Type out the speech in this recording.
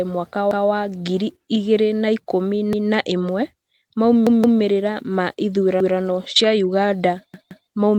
mwaka wa ngiri igĩrĩ na ikũmi na ĩmwemaumĩrĩra ma ithurano cia Uganda